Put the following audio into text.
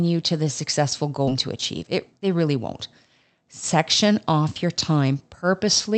you to the successful goals to achieve. It, they really won't. Section off your time purposely